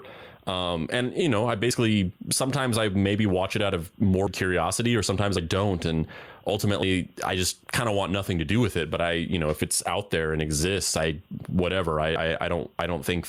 Um, and you know, I basically sometimes I maybe watch it out of morbid curiosity, or sometimes I don't, and ultimately I just kind of want nothing to do with it. But I, you know, if it's out there and exists, I whatever. I, I, I don't I don't think